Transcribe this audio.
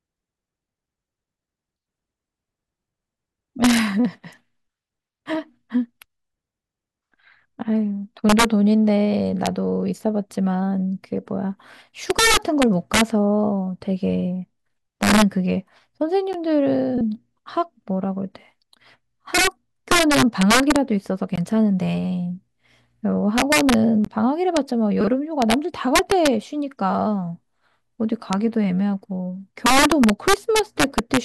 아유, 돈도 돈인데 나도 있어봤지만 그게 뭐야 휴가 같은 걸 못 가서 되게 나는 그게 선생님들은 학 뭐라고 해야 돼 학교는 방학이라도 있어서 괜찮은데 요 학원은 방학이라 봤자 막 여름휴가 남들 다 갈 때 쉬니까 어디 가기도 애매하고 겨울도 뭐 크리스마스 때 그때